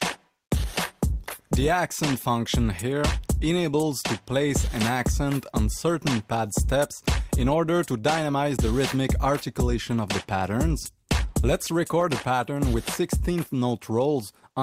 The accent function here enables to place an accent on certain pad steps in order to dynamize the rhythmic articulation of the patterns, let's record a pattern with 16th note rolls